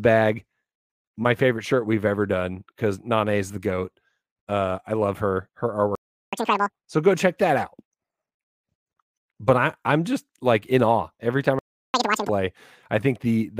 bag. My favorite shirt we've ever done because Nana is the goat. Uh, I love her. Her artwork's incredible. So go check that out. But I, I'm just like in awe every time I get to watch him play. I think the the